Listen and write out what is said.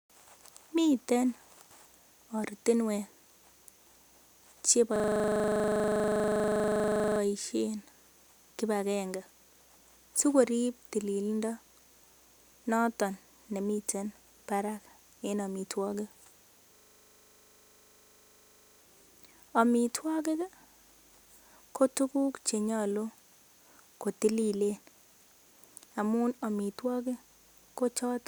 Miten ortinwek cheboisien kipagenge sikorib tililindo noton nemiten barak en amitwogik amitwogik ko tuguk che nyolu kotililien amun amitwogik kochoton